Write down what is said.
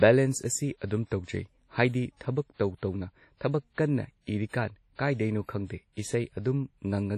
balance ꯑꯁꯤ ꯑꯩ ꯑꯗꯨꯝ ꯇꯧꯖꯩ ꯍꯥꯏꯗꯤ ꯊꯕꯛ ꯇꯧ ꯇꯧꯅ ꯊꯕꯛ ꯀꯟꯅ ꯏꯔꯤꯀꯥꯟ ꯀꯥꯏꯗꯩꯅꯣ ꯈꯪꯗꯦ ꯏꯁꯩ ꯑꯗꯨꯝ ꯉꯪꯉꯒ